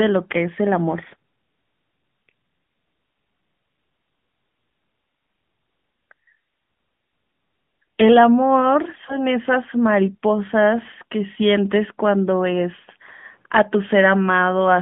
de lo que es el amor. El amor son esas mariposas que sientes cuando ves a tu ser amado